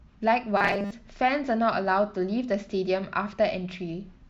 likewise fans are not allowed to leave the stadium after entry